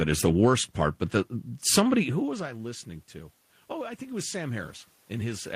it is the worst part. But the, somebody, who was I listening to? Oh, I think it was Sam Harris in his excellent